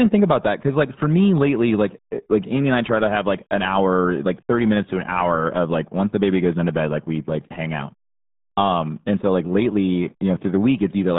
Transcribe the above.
didn't think about that. Because like for me lately, like like Amy and I try to have like an hour, like thirty minutes to an hour of like once the baby goes into bed, like we like hang out um, and so like lately, you know, through the week, it's either